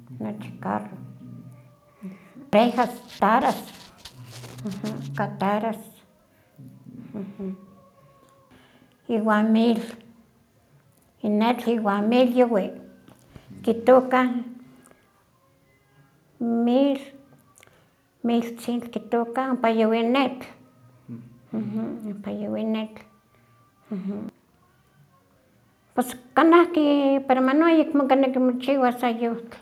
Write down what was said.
nochi carro, pejas, taras, ka taras, iwan mil, n etl iwan il yawi, kitokah mil miltzintli kitoka ompa yawi n etl, pos kanah ki pero mano ayekmo kineki mochiwas ayohtl.